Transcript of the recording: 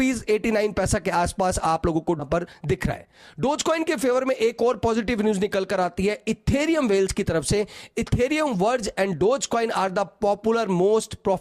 rupees eighty nine पैसा के आसपास आप लोगों को पर दिख रहा है डोज क्वाइन के फेवर में एक और पॉजिटिव पॉजिटिव न्यूज निकल कर आती है इथेरियम वेल्स की तरफ से Ethereum verge and dose coin are the popular most